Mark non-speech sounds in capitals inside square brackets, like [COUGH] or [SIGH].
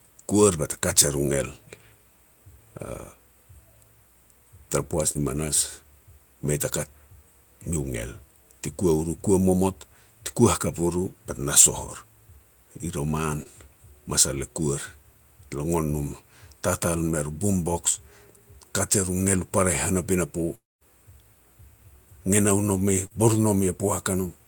kuar bate kaj er u ngel. [HESITATION] Tara poaj ni manas, mei ta kat miu ngel ti kua u ru, kua momot. Ti kua hakap u ru bet na soh or. I roman, masal e kuar bet longon nom tatal mer u boom box, kaj er u ngel u para i hana pinapo, ngena u nome, bor u nome boak a no,